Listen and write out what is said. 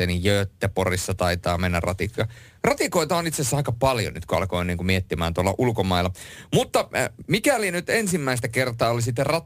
Göteborgissa taitaa mennä ratikka. Ratikoita on itse asiassa aika paljon nyt, kun alkoin niin kuin miettimään tuolla ulkomailla. Mutta mikäli nyt ensimmäistä kertaa oli sitten